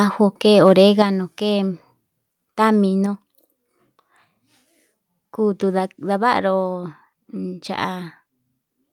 ajo le onreganó ke ndaminutu kutu ndavaru ya'á,